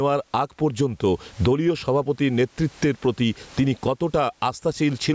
নেয়ার আগ পর্যন্ত দলীয় সভাপতির নেতৃত্বের প্রতি তিনি কতটা আস্থাশীল